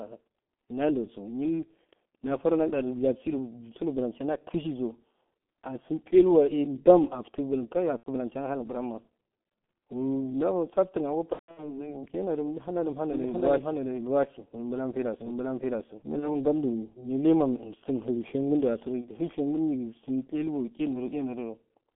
nanjotso nil nafar nanjun ja jo yaksidu sundo bulon nan kisisusu asil chelwa ibam aftu bul kawai aftun bulun ahn lnguranma wuro damwosaftun aho bal nando gi nanjo muchenando muhan nan joyel wasi urubal han faidatso umelago gamjuju yilema umsun im ilishe gun jo atsuro hei shen kunnido gitsin cheiwogigiche nodu go nonju